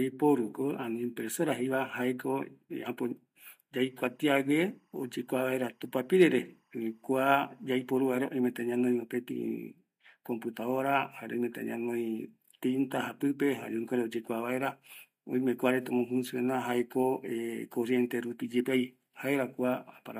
tembiporuko, ani impresora jeiva, jaeko yaikuatiague oyekua vaera tupapirere, kua yaiporu vaera oimeta ñanoi mopetï computadora, oimeta ñanoi tinta japɨpe, jukurai oyekua vaera, kuareta omo funciona corriente rupi yepeai, jaera kua aparato